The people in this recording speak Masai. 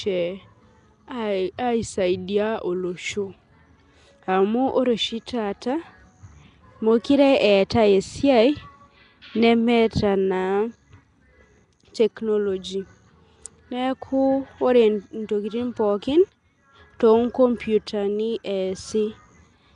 aisaidia olosho amu ore oshi taata mekure eetae esiai nemeeta na technology neaku ore ntokitin pookin na tonkomputani easi